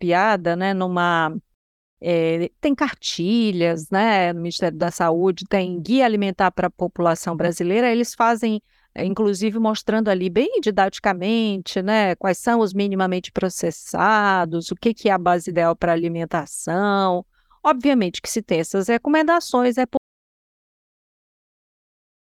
espiada né, numa é, tem cartilhas, né? No Ministério da Saúde tem guia alimentar para a população brasileira. Eles fazem, eh, inclusive, mostrando ali bem didaticamente, né? Quais são os minimamente processados, o que, que é a base ideal para alimentação. Obviamente que se tem essas recomendações é porque